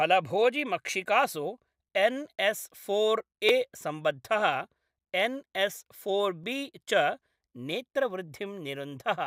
फलभोजिमक्षिकासु N S four A सम्बद्धः N S four B च नेत्रवृद्धिं निरुन्धः।